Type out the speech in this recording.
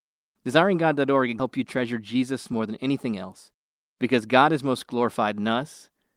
DesiringGod.org exists help you treasure Jesus more than anything else, because God is most glorified in us